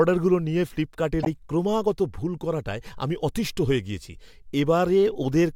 অর্ডারগুলো নিয়ে ফ্লিপকার্টের এই ক্রমাগত ভুল করাটায় আমি অতীষ্ঠ হয়ে গিয়েছি, এবারে ওদের